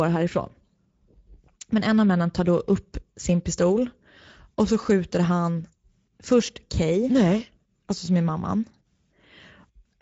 härifrån. Men en av männen tar då upp sin pistol och så skjuter han först Kay, Nej. alltså som är mamman.